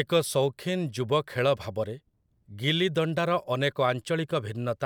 ଏକ ସୌଖୀନ ଯୁବ ଖେଳ ଭାବରେ, ଗିଲିଦଣ୍ଡାର ଅନେକ ଆଞ୍ଚଳିକ ଭିନ୍ନତା